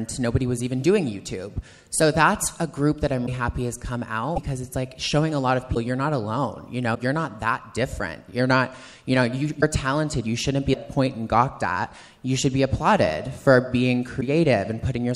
Nobody was even doing YouTube. So that's a group that I'm happy has come out because it's like showing a lot of people you're not alone. You know, you're not that different. You're not, you know, you, you're talented. You shouldn't be like point and gawked at. You should be applauded for being creative and putting